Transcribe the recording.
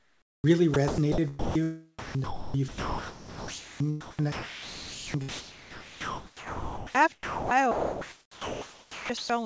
really resonated with you and and uh, where you felt uh, like a strong connection to or strongest connection to um after a while it, i just fell